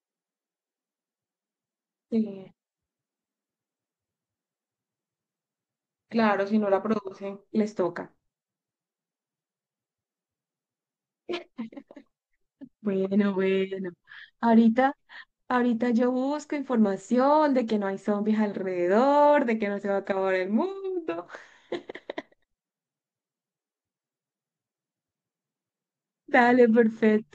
sí. Claro, si no la producen, les toca. Bueno, bueno. Ahorita Ahorita yo busco información de que no hay zombies alrededor, de que no se va a acabar el mundo. Dale, perfecto.